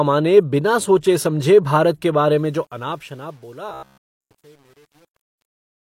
ने बिना सोचे समझे भारत के बारे में जो अनाप शनाप बोला उसे मेरे लिए बर्दाश्त करना